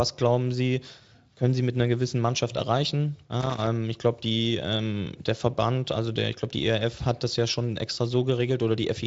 was glauben sie, können sie mit einer gewissen Mannschaft erreichen. Ja, ähm, ich glaube, die ähm, der Verband, also der, ich glaube, die ERF hat das ja schon extra so geregelt oder die